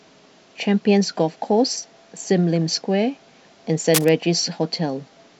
Champions Golf Course Sim Lim Square and Saint Regis Hotel